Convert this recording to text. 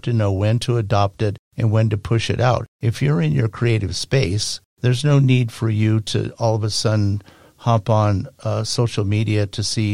to know when to adopt it and when to push it out if you're in your creative space there's no need for you to all of a sudden hop on uh, social media to see